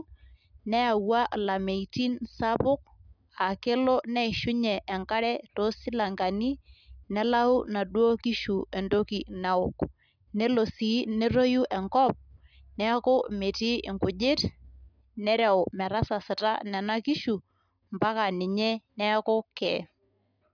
neyawau ilameitin sapuk, aa kelo neishunye enkare too silankeni, nelau inaduoo kishu entoki naok. nelo sii netoyu enkop neeku metii inkujit, nereu metasasita nena kishu mpaka ninye neeku keeye.